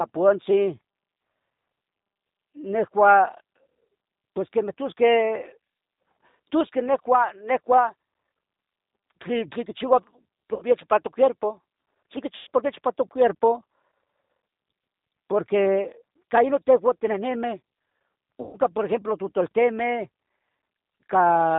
puntzin nehua quemeh tosqueh nicua tlen quichiua provecho. tlen quichiua provecho pa tocuerpo porque ca inon tehjun tinehnemih onten por ejemplo totoltimeh